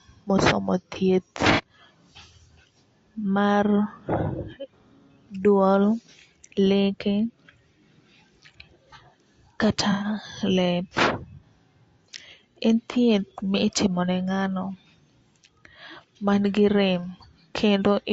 mosomo thieth mar duol, leke, kata lep. En thieth mitimo ne ng'ano man gi rem kendo